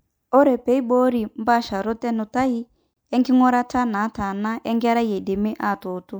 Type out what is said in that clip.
Ore peiboori impaasharot enutai, enking'urata nataana enkerai eidimi aatuutu.